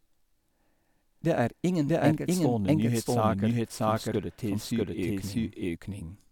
- Det er ingen enkeltstående nyhetssaker som skulle tilsi økning.